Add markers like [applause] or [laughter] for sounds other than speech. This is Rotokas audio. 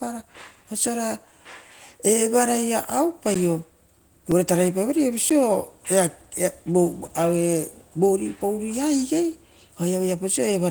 oisora, evara oupaio uvare taraipau oisio [hesitation] vori pa uruia egei, veapaso evaraia